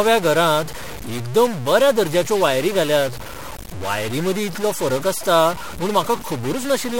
घरांत एकदम बऱ्या दर्ज्याचो वायरी घाल्यात. वायरीं मदीं इतलो फरक आसता म्हूण म्हाका खबरूच नाशिल्लें!